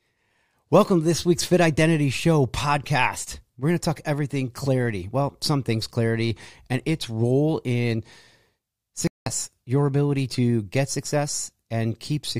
Welcome to this week's Fit Identity Show podcast. We're going to talk everything clarity. Well, some things clarity and its role in success, your ability to get success and keep